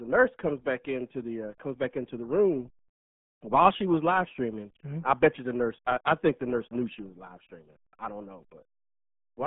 the nurse comes back into the uh, comes back into the room while she was live streaming. Okay. I bet you the nurse. I, I think the nurse knew she was live streaming. I don't know, but while